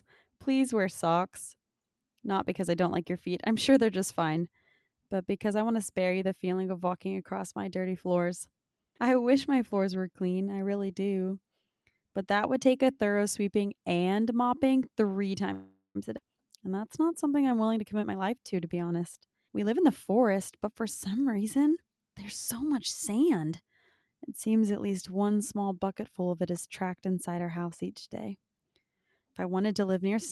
please wear socks. Not because I don't like your feet, I'm sure they're just fine, but because I want to spare you the feeling of walking across my dirty floors. I wish my floors were clean, I really do. But that would take a thorough sweeping and mopping three times a And that's not something I'm willing to commit my life to, to be honest. We live in the forest, but for some reason, there's so much sand. It seems at least one small bucketful of it is tracked inside our house each day. If I wanted to live near